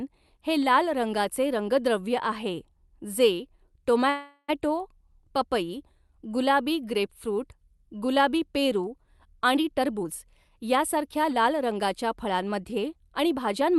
हे लाल रंगाचे रंगद्रव्य आहे जे टोमॅटो पपई गुलाबी ग्रेपफृट गुलाबी पेरू आणि टरबूज यासारख्या लाल रंगाच्या फळांमध्ये आणि भाज्यांमध्ये